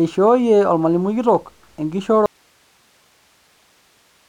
Eishooi olmalimui kitok ekishooro